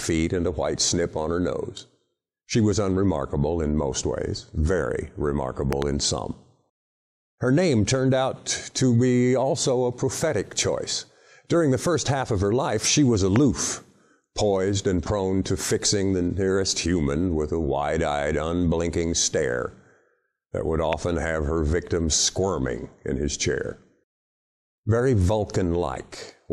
feet and a white snip on her nose. She was unremarkable in most ways, very remarkable in some. Her name turned out to be also a prophetic choice. During the first half of her life, she was aloof, poised and prone to fixing the nearest human with a wide-eyed, unblinking stare that would often have her victim squirming in his chair. Very Vulcan like